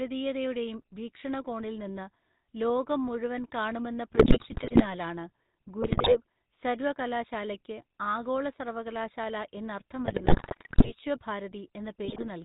ഭാരതീയതയുടേയും വീക്ഷണകോണിൽ നിന്ന് ലോകം മുഴുവൻ കാണുമെന്ന് പ്രതീക്ഷിച്ചതിനാലാണ് ഗുരുദേവ് സർവ്വ കലാശാലയ്ക്ക് ആഗോള സർവ്വകലാശാല എന്നർത്ഥം വരുന്ന വിശ്വ ഭാരതി എന്ന പേര്